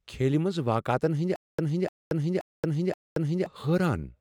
کھیلِہ منز واقعاتن ہندِ بہٕ حیران۔